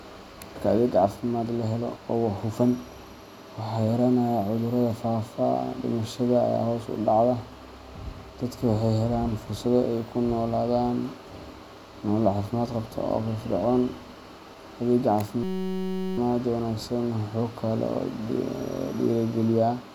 Marka adeeg caafimaad la helo oo hufan, waxaa yaraanaya cudurrada faafa, dhimashada ayaa hoos u dhacda, dadka waxay helaan fursado ay ku noolaadaan nolol caafimaad qabta oo firfircoon. Adeegga caafimaadka wanaagsan wuxuu kaloo dhiirrigeliyaa